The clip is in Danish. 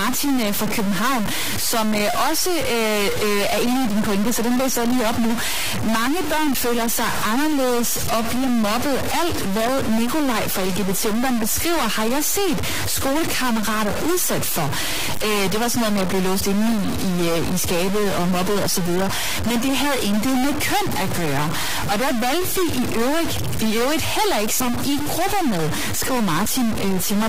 Martin øh, fra København, som øh, også øh, øh, er enig i din pointe, så den læser jeg lige op nu. Mange børn føler sig anderledes og bliver mobbet. Alt, hvad Nikolaj fra LGBT Ungdom beskriver, har jeg set skolekammerater udsat for. Øh, det var sådan noget med at blive låst inde i, i, øh, i skabe og mobbet osv. Og så Men det havde intet med køn at gøre. Og der valgte vi i øvrigt i øvrigt heller ikke kom i grupper med, skriver Martin øh, til mig